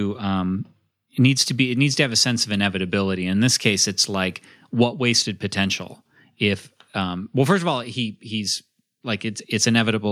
um, it needs to be it needs to have a sense of inevitability. In this case, it's like what wasted potential. If um, well, first of all, he he's like it's it's inevitable,